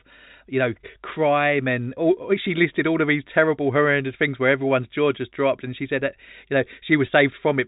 you know, crime and all, she listed all of these terrible, horrendous things where everyone's jaw just dropped. And she said that, you know, she was saved from it